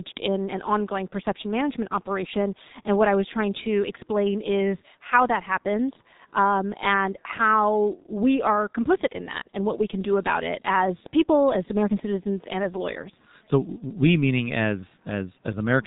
in an ongoing perception management operation. And what I was trying to explain is how that happens um, and how we are complicit in that and what we can do about it as people, as American citizens, and as lawyers. So we, meaning as as as Americans